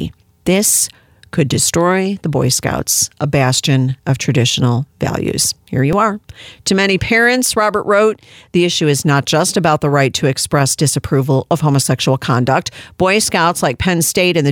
This could destroy the Boy Scouts, a bastion of traditional values. Here you are. To many parents, Robert wrote, the issue is not just about the right to express disapproval of homosexual conduct. Boy Scouts like Penn State and the